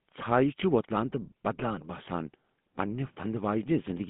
ژھایہ چھِ ووتلان تہٕ بدلان باسان ، پننہِ فند واجینہِ زِندگی